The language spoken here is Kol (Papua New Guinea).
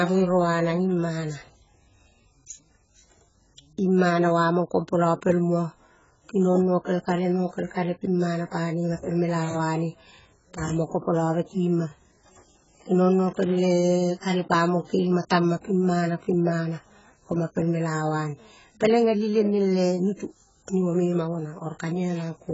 buere uanang imana, imana ua mong kong polo pel muo kinong nokel kale ping mana pane ma pel mela uane pamong kopolove, kinong nokel eh. Kale pamong kel ma tang ma ping mana ping mana ping mana oma pel mela uane peleng el ileng niel eh nutu nimo memong oh nang oro ka niel nang kong